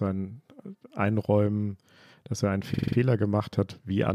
seinen äh, Einräumen dass er einen Fehler gemacht hat, wie